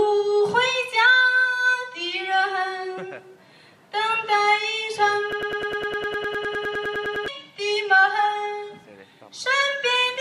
不回家的人，等待一扇的门，身边的